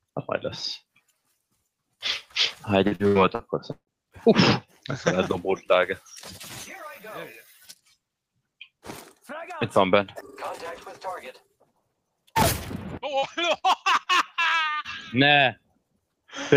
Hát majd lesz. Ha egyedül volt, akkor szerintem. Uff! Megfelelt dobódtága. Itt van ben. Ne!